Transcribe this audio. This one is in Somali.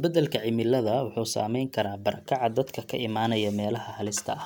Isbeddelka cimilada wuxuu saameyn karaa barakaca dadka ka imanaya meelaha halista ah.